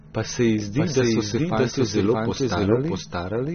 Pa se ji zdi, da so se fantje zelo postarali?